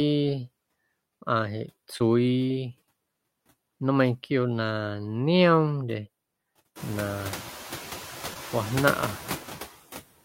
mꞌaaⁿ jeꞌ tsuii nmeiiⁿ quiooꞌ na nioomndye na wajnaⁿꞌa.